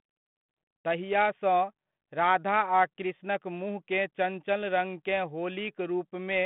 तहिआसँ, राधा आ कृष्णक मुँहकेँ चञ्चल रङ्गकेँ होलीक रूपमे